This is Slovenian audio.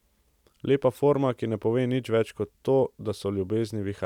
Lepa forma, ki ne pove nič več kot to, da so ljubezni